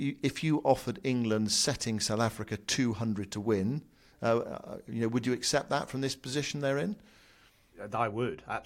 you, if you offered England setting South Africa 200 to win, uh, uh, you know, would you accept that from this position they're in? Uh, I would,